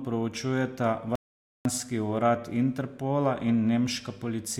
preučujeta vatikanski urad Interpola in nemška policija.